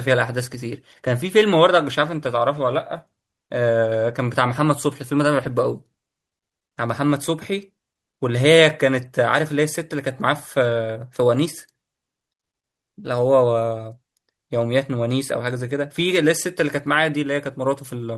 فيها الاحداث كتير كان في فيلم وردك مش عارف انت تعرفه ولا لا آه كان بتاع محمد صبحي الفيلم ده انا بحبه قوي بتاع محمد صبحي واللي هي كانت عارف اللي هي الست اللي كانت معاه في في ونيس اللي هو و- يوميات ونيس او حاجه زي كده في اللي هي الست اللي كانت معاه دي اللي هي كانت مراته في